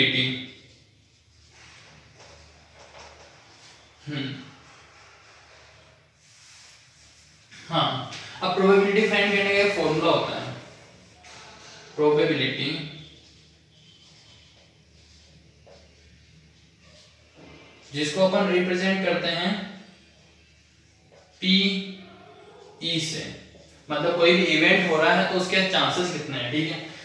हाँ hmm. अब probability find करने का फॉर्मूला होता है प्रोबेबिलिटी जिसको अपन रिप्रेजेंट करते हैं पी ई e से मतलब कोई भी इवेंट हो रहा है तो उसके चांसेस कितने हैं ठीक है